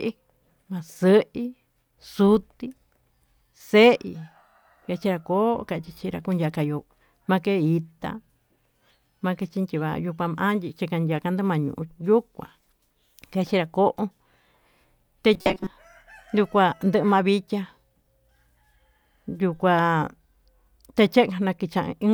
maxuí xuti xeí echa'a ko'o kayechenra chiyakan yuu makeita maye chinchi vayuu yuka'a ma'a, manyi chika'a maya chikanyuu yuu kua kechenra ko'o teyenga yuu kua teman vichiá yuu kua techenga machikua